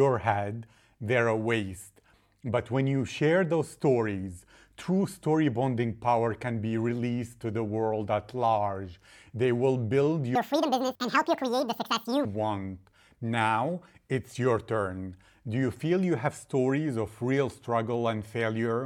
your head. They're a waste. But when you share those stories true story bonding power can be released to the world at large. They will build your freedom business and help you create the success you want. Now it's your turn. Do you feel you have stories of real struggle and failure?